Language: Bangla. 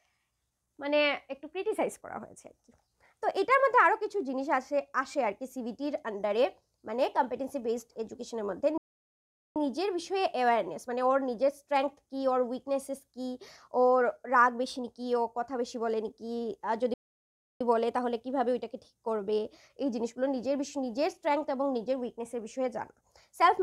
মানে একটু ক্রিটিসাইজ করা হয়েছে আর কি তো এটার মধ্যে আরও কিছু জিনিস আসে আসে আর কি সিবিটির আন্ডারে মানে কম্পিটেন্সি বেসড এডুকেশনের মধ্যে নিজের বিষয়ে অ্যাওয়ারনেস মানে ওর নিজের স্ট্রেংথ কী ওর উইকনেসেস কী ওর রাগ বেশি নাকি ও কথা বেশি বলে নাকি যদি বলে তাহলে কিভাবে ওইটাকে ঠিক করবে এই জিনিসগুলো নিজের বিষয় নিজের স্ট্রেংথ এবং নিজের উইকনেসের বিষয়ে জানা সেলফ